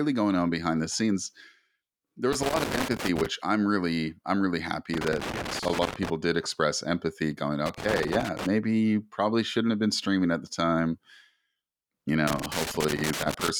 going on behind the scenes there was a lot of empathy which i'm really i'm really happy that yes a lot of people did express empathy going okay yeah maybe you probably shouldn't have been streaming at the time you know hopefully that person